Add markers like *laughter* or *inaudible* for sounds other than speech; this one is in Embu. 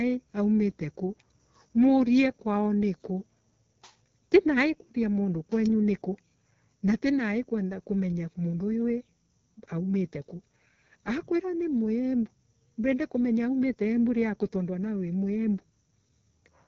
ii aumite kuu. Murie kwao niku. *noise* Tinae kuria mundu kwenyu niku na tinai kwenda kumenya mundu uyu ii aumite ku akwera ni muiembu ndwende kumenya aumite embu riaku tondu anawe wi muiembu.